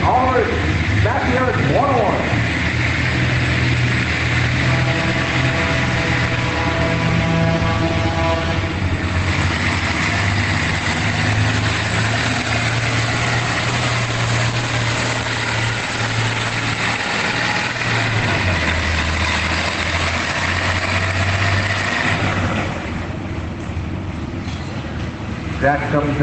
all those That comes